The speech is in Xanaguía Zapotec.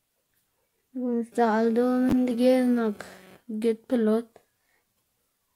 guꞌn sdzaꞌl ldoꞌ minn degiedzná nakugit pelot.